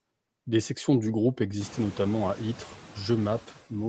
Des sections du groupe existaient notamment à Ittre, Jemappes, Mons